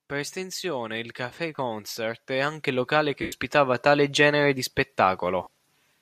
Per estensione, il "café-concert" è anche il locale che ospitava tale genere di spettacolo.